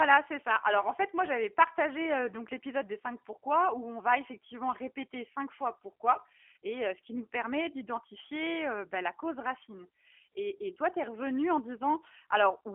Voilà, c'est ça. Alors en fait, moi j'avais partagé euh, donc l'épisode des 5 pourquoi où on va effectivement répéter cinq fois pourquoi et euh, ce qui nous permet d'identifier euh, bah, la cause racine. Et, toi, tu es revenu en disant alors